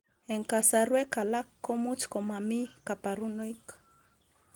Eng kasarwek alaak komuuch komamii kaparunoik